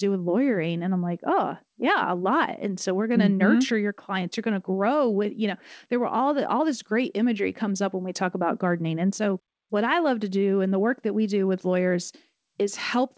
do with lawyering and i'm like oh yeah a lot and so we're going to mm-hmm. nurture your clients you're going to grow with you know there were all the all this great imagery comes up when we talk about gardening and so what i love to do and the work that we do with lawyers is help